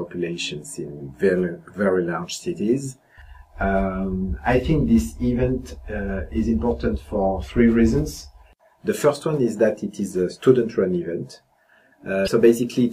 populations in very, very large cities. Um, I think this event uh, is important for three reasons. The first one is that it is a student-run event. Uh, so basically,